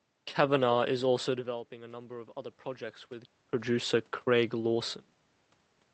Cavanagh is also developing a number of other projects with producer Craig Lawson.